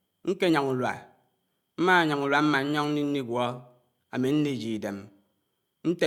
ñké yám ùrùá, mmá yàm ùrùá mmá ñyóñ ñníní gwó, ámí m’ísíé ídém, ñtém